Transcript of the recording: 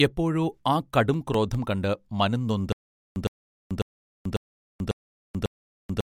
എപ്പഴോ ആ കടും ക്രോധം കണ്ട് മനംനൊന്ത്